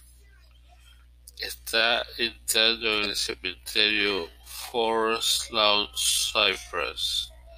Está enterrado en el cementerio "Forest Lawn Cypress"